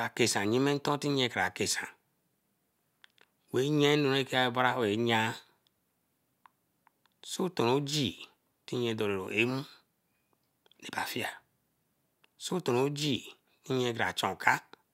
okakesan yime tin nye kra kesan we yea anu a kara bae yae. So ton ogee tin nye dore emu, eba fie so ton ogee nye ka chan okai